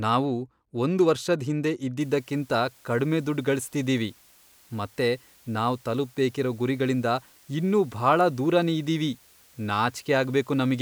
ನಾವು ಒಂದ್ ವರ್ಷದ್ ಹಿಂದೆ ಇದ್ದಿದ್ದಕ್ಕಿಂತ ಕಡ್ಮೆ ದುಡ್ಡ್ ಗಳಿಸ್ತಿದೀವಿ, ಮತ್ತೆ ನಾವ್ ತಲುಪ್ಬೇಕಿರೋ ಗುರಿಗಳಿಂದ ಇನ್ನೂ ಭಾಳ ದೂರನೇ ಇದೀವಿ. ನಾಚ್ಕೆ ಆಗ್ಬೇಕು ನಮ್ಗೆ!